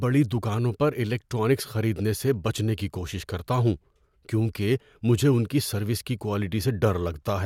بڑی دکانوں پر الیکٹرانکس خریدنے سے بچنے کی کوشش کرتا ہوں کیونکہ مجھے ان کی سروس کی کوالٹی سے ڈر لگتا